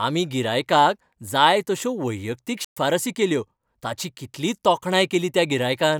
आमी गिरायकाक जाय तश्यो वैयक्तीक शिफारसी केल्यो ताची कितली तोखणाय केली त्या गिरायकान!